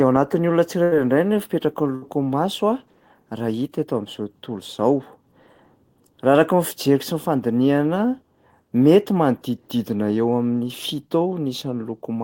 ao anatin'ny olona tsirairay indray ny hoe fipetraky ny lokon'ny maso raha hita eto am'zao tontolo zao. Raha araky ny fijeriko sy ny fandinihana mety manodidididina eo amin'ny fito eo ny isan'ny loko